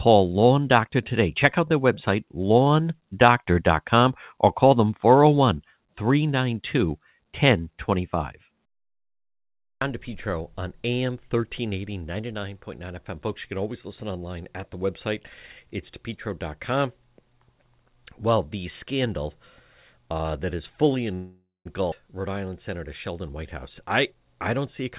Call Lawn Doctor today. Check out their website, lawndoctor.com, or call them 401 392 1025. John DePetro on AM 1380, 99.9 FM. Folks, you can always listen online at the website. It's depetro.com. Well, the scandal uh, that has fully engulfed Rhode Island Senator Sheldon Whitehouse. I, I don't see it